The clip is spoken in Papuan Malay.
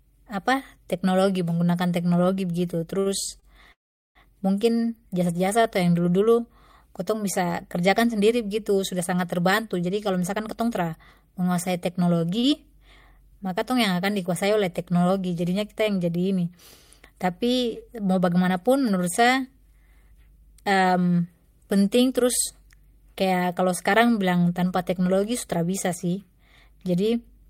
teknologi menggunakan teknologi begitu trus mungkin jasa jasa ato yang dulu dulu kitong bisa kerjakan sendiri begitu bisa sangat terbantu jadi kalo misalkan kitong tra menguasai teknologi maka tong yang akan dikuasai oleh teknologi jadinya kita yang jadi ini tapi mau bagemanapun menurut sa penting trus kaya kalo skarang bilang tanpa teknologi su tra bisa sih jadi